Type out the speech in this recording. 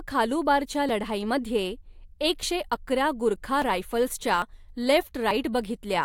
खालुबारच्या लढाईमध्ये एक शे अकरा गुरखा रायफल्सच्या 'लेफ्ट राईट बघितल्या.